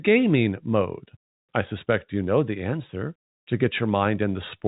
gaming mode? I suspect you know the answer. To get your mind in the